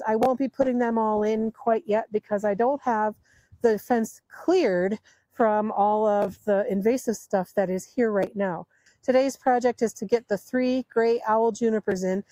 I won't be putting them all in quite yet because I don't have the fence cleared from all of the invasive stuff that is here right now. Today's project is to get the three gray owl junipers in.